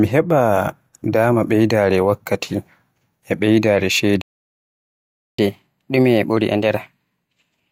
mi heba beydaare wakkati e ɓeydare ceede ɗume ɓuri e nder.